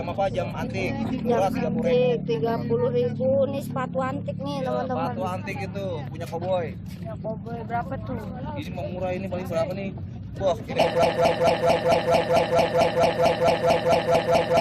apa jam antik jam antik tiga puluh ribu nih sepatu antik nih iya, teman-teman sepatu antik itu punya koboi punya koboi berapa tuh ini mau murah ini paling berapa nih wah ini berat